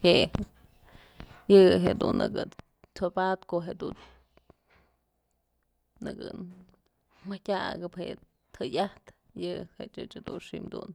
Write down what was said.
jue je'e yë jedun nëkë t'sobatpë ko'o jedun nëkë madyakëp je'e tëyajtë yë je'e chëch jedun xi'im